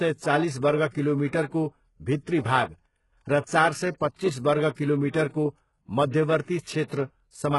सय चालिस वर्ग किलोमिटरको भित्री भाग र चार सय पच्चिस वर्ग किलोमिटरको मध्यवर्ती क्षेत्र